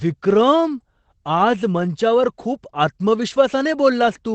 विक्रम! आज मंचावर खूप आत्मविश्वासाने बोललास तू!